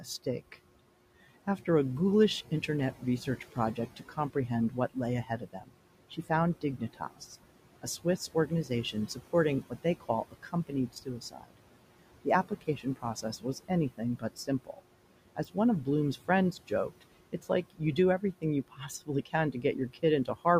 mistake. After a ghoulish internet research project to comprehend what lay ahead of them, she found Dignitas, a Swiss organization supporting what they call accompanied suicide the application process was anything but simple. As one of Bloom's friends joked, it's like you do everything you possibly can to get your kid into Harvard,